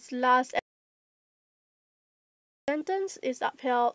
last sentence is upheld